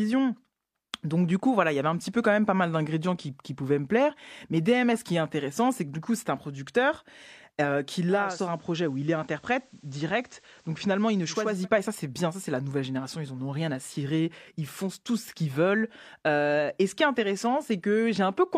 Vision. Donc du coup, voilà, il y avait un petit peu quand même pas mal d'ingrédients qui, qui pouvaient me plaire. Mais DMS, qui est intéressant, c'est que du coup, c'est un producteur euh, qui là sort un projet où il est interprète direct. Donc finalement, il ne choisit pas, et ça c'est bien, ça c'est la nouvelle génération, ils n'en ont rien à cirer, ils foncent tout ce qu'ils veulent. Euh, et ce qui est intéressant, c'est que j'ai un peu